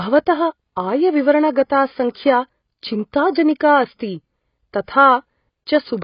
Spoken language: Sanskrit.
भवतः आयविवरणगता सङ्ख्या चिन्ताजनिका अस्ति, तथा च